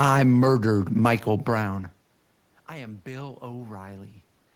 I murdered Michael Brown. I am Bill O'Reilly.